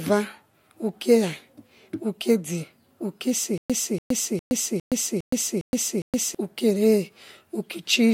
eva uki era uki edge uki ise uki ere uki chiri